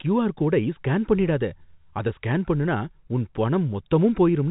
QR கோடை scan பண்ணிடாத. அத ஸ்கேன் பண்ணுனா உன் பணம் மொத்தமும் போயிரும்னு